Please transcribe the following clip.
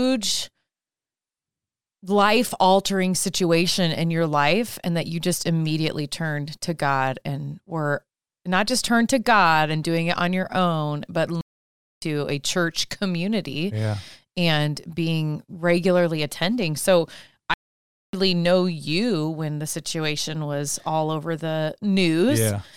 life altering situation in your life and that you just immediately turned to God and were not just turned to God and doing it on your own, but leaning into a church community yeah. and being regularly attending. So I hardly know you when the situation was all over the news. Yeah